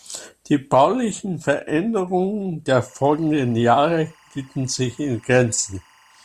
Die baulichen Veränderungen der folgenden Jahre hielten sich in Grenzen.